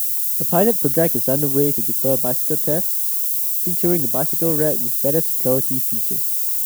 a pilot project is under way to defer bicycle theft featuring a bicycle rack with better security features